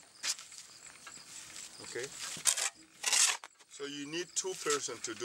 Okay? So you need two persons to do